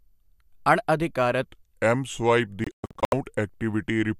ਅਣਅਧਿਕਾਰਤ mSwipe ਦੀ account activity